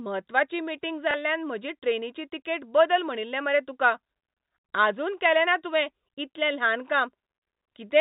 म्हत्वाची मीटिंग जाल्ल्यान म्हजी ट्रेनीची तिकेट बदल म्हणिल्लें मरे तुका. आजून केलें ना तुवें इतलें ल्हान काम. कितें,